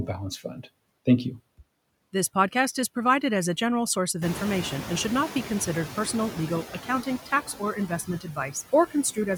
Balance Fund. Thank you. This podcast is provided as a general source of information and should not be considered personal, legal, accounting, tax, or investment advice, or construed as